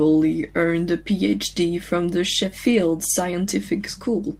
earned a Ph.D. from the Sheffield Scientific School.